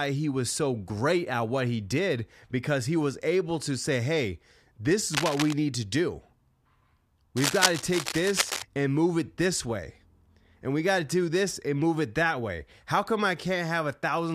he was so great at what he did because he was able to say, "Hey, this is what we need to do. We've got to take this and move it this way." and we got to do this and move it that way. How come I can't have a thousand